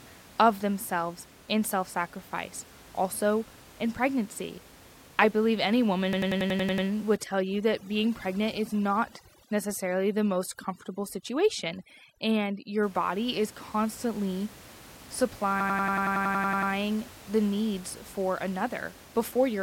of themselves in self sacrifice, also in pregnancy. I believe any woman would tell you that being pregnant is not necessarily the most comfortable situation, and your body is constantly supplying the needs for another before your